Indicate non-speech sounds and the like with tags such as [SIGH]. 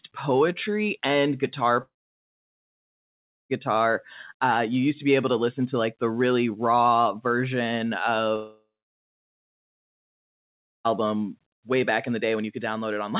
poetry and guitar guitar. Uh, you used to be able to listen to like the really raw version of album way back in the day when you could download it on [LAUGHS]